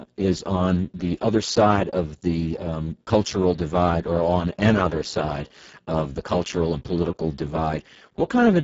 is on the other side of the um, cultural divide or on another side of the cultural and political divide, what kind of